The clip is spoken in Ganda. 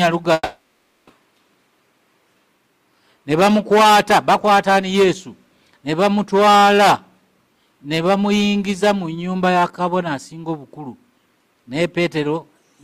lugamba ne bamukwata bakwata ni yesu ne bamutwala ne bamuyingiza mu nyumba ya kabona asinga obukulu naye peetero